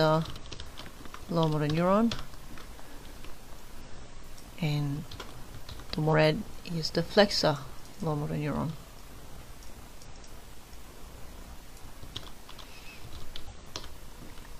lower motor neuron. And the one red is the flexor lower motor neuron.